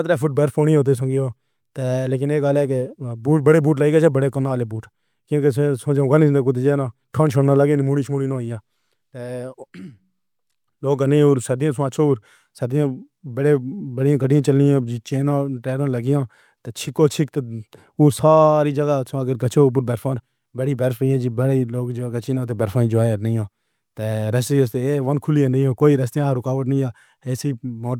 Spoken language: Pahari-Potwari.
فٹ برف ہونی اُسے سنگیو۔ لیکن یہ گلا کے وڈے بوٹ لگ گئے جا وڈے کونال بوٹ۔ کیونکہ سننے میں کجھ ٹھنڈ لگی مڑی چھری نہیں اے۔ لوگ انیل تے سنجے سواں سدھے وڈے وڈی۔ گڈیاں چلنیاں نی جی چین ٹائر لگی ہو تو چھکّو چھکّ۔ تو او ساری جگہ اگر غزل پہ برف تے وڈی برف۔ وڈے لوگ جو پچھے برف جو نہیں اے راستے توں ون کھلی نہیں ہو۔ کوئی راستہ رکاوٹ نہیں اے۔ ایسی موٹروے